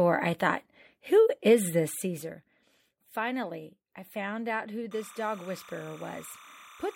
door, I thought, who is this Cesar? Finally, I found out who this dog whisperer was, put